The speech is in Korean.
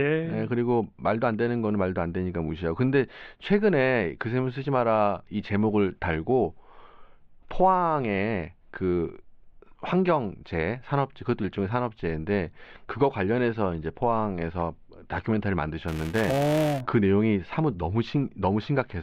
예. 네, 그리고 말도 안 되는 거는 말도 안 되니까 무시하고. 근데 최근에 그 셈을 쓰지 마라 이 제목을 달고 포항에 그 환경재, 산업재, 그것도 일종의 산업재인데 그거 관련해서 이제 포항에서 다큐멘터리를 만드셨는데 오. 어. 그 내용이 사뭇 너무 심, 너무 심각해서